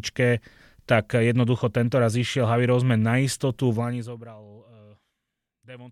špičke, tak jednoducho tento raz išiel Javi Rozmen na istotu, v Lani zobral uh, Devontu